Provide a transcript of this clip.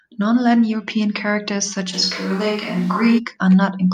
Non-Latin European characters, such as Cyrillic and Greek, are not